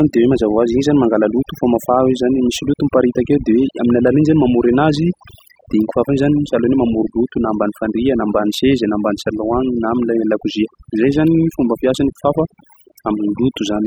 zany de hoe mazava hoazy igny zany mangala loto, famafà io zany, misy loto miparitaka eo de hoe amin'ny alalan'igny zany mamory anazy, de iny kofafa iny zany sahalan'ny hoe mamory loto na ambany fandria na ambany seza na ambany salon agny na am'lay lakozia. Zay zany gny fomba fiasan'ny kofafa am'loto zany